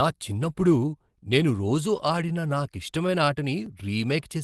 నా చిన్నప్పుడు నేను రోజూ ఆడిన నాకిష్టమైన ఆటని రీమేక్